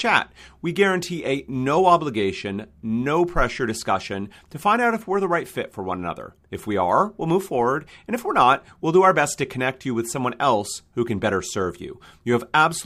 chat. We guarantee a no obligation, no pressure discussion to find out if we're the right fit for one another. If we are, we'll move forward, and if we're not, we'll do our best to connect you with someone else who can better serve you. You have absolutely